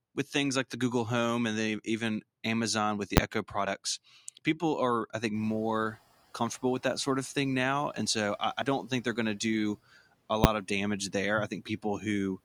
with things like the Google Home and the, even Amazon with the Echo products, people are, I think, more comfortable with that sort of thing now, and so I, I don't think they're going to do a lot of damage there. I think people who